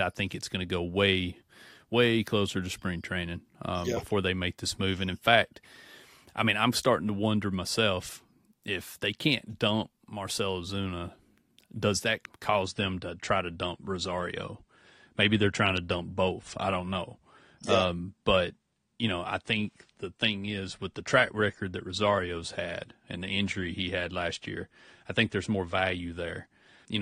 I think it's going to go way, way closer to spring training um, yeah. before they make this move. And in fact, I mean, I'm starting to wonder myself if they can't dump Marcell Ozuna does that cause them to try to dump Rosario? Maybe they're trying to dump both. I don't know. Yeah. Um, but you know, I think the thing is with the track record that Rosario's had and the injury he had last year, I think there's more value there. You